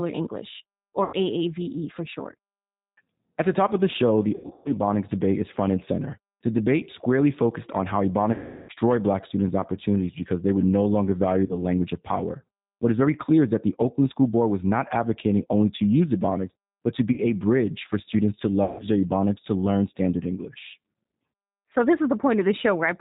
English, or AAVE for short. At the top of the show, the Oakland Ebonics debate is front and center. The debate squarely focused on how Ebonics destroy black students' opportunities because they would no longer value language of power. What is very clear is that the Oakland School Board was not advocating only to use Ebonics, but to be a bridge for students to leverage their Ebonics to learn standard English. So this is the point of the show where I